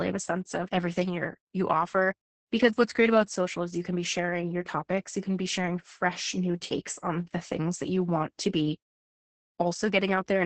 have a sense of everything you're, you offer. Because what's great about social is you can be sharing your topics, you can be sharing fresh new takes on the things that you want to be also getting out there in